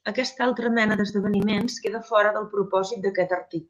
aquesta altra mena d'esdeveniments queda fora del propòsit d'aquest article.